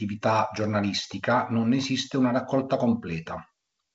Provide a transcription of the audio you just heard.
attività giornalistica non ne esiste una raccolta completa.